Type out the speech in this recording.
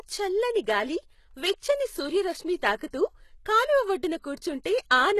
చల్లని గాలి, వెచ్చని సూర్యరశ్మి తాకుతూ, కాలువ ఒడ్డున కూర్చుంటే